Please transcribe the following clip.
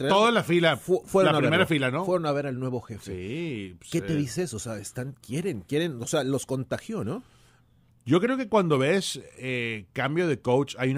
Toda la fila. fueron la primera fila, ¿no? Fueron a ver al nuevo jefe. Sí. Pues, ¿Qué te eh. dices? O sea, están, quieren, quieren. O sea, los contagió, ¿no? Yo creo que cuando ves eh, cambio de coach, hay una